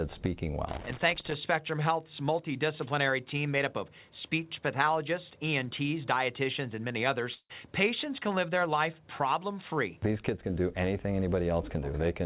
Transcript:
speaking well. And thanks to Spectrum Health's multidisciplinary team made up of speech pathologists, ENTs, dietitians, and many others, patients can live their life problem-free. These kids can do anything anybody else can do. They can,